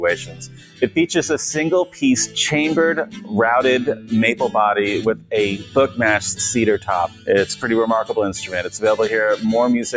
situations. It features a single piece chambered, routed maple body with a bookmatched cedar top. It's a pretty remarkable instrument. It's available here at